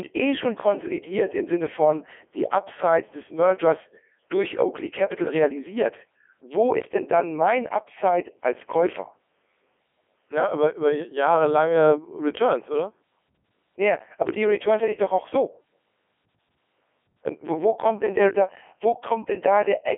und eh schon konsolidiert im Sinne von die Upsides des Mergers durch Oakley Capital realisiert, wo ist denn dann mein Upside als Käufer? Ja, über, über jahrelange Returns, oder? Naja, aber die Returns hätte ich doch auch so. Und wo, wo kommt denn der da, wo kommt denn da der